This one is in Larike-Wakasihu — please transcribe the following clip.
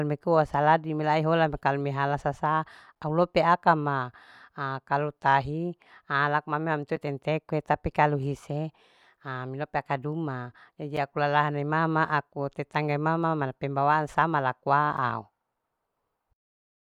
kalu mikoa saladi milai hola kalu mihala sasa au lo peaka ma kalu tahi laku tapi kalu hise milo pe aka duma jadi aku lalahan nemama aku tetangga mama pembawaan samalakuao